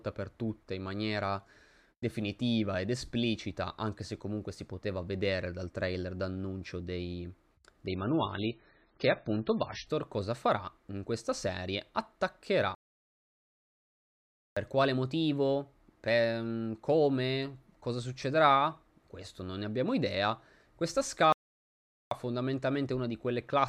per tutte in maniera definitiva ed esplicita, anche se comunque si poteva vedere dal trailer d'annuncio dei, dei manuali, che appunto Vastor cosa farà in questa serie? Attaccherà Per quale motivo? Per, come? Cosa succederà? Questo non ne abbiamo idea. Questa scatola fondamentalmente una di quelle